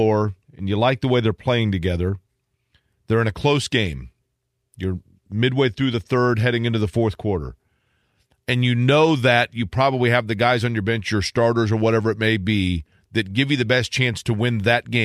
floor, and you like the way they're playing together. They're in a close game. You're midway through the third, heading into the fourth quarter and you know that you probably have the guys on your bench, your starters or whatever it may be, that give you the best chance to win that